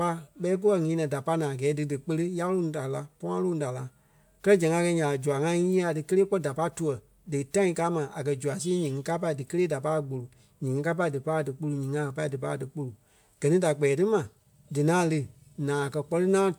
pai bɛ kúwɔ nyîi naa da pai naa a gɛɛ dí dí kpele yá loŋ da la puâŋ loŋ da la. Kɛ́lɛ zɛŋ a gɛi nya ɓa, zua ŋai ŋí nyii ŋai ti kelee kpɔ́ da pai tuɛ dí tãi kaa ma a kɛ̀ zua sii ŋí nyíŋi kaa pai díkelee da pai gbulu nyiŋi ŋí kâa pai dí pai a dí gbulu nyíŋí a kɛ̀ pai dí pai a dí gbulu. Gɛ ni da kpɛɛ tí ma dí ŋaŋ lí. Naa a kɛ̀ kpɔ́ ti ŋaŋ